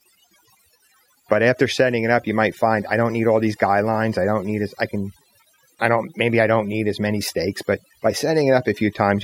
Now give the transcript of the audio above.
But after setting it up, you might find I don't need all these guidelines. I don't need as I can. I don't. Maybe I don't need as many stakes. But by setting it up a few times,